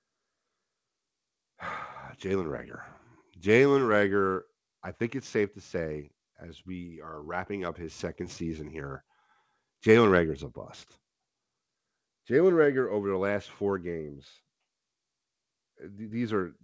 Jalen Reagor. Jalen Reagor, I think it's safe to say, as we are wrapping up his second season here, Jalen Reagor's a bust. Jalen Reagor over the last four games, th- these are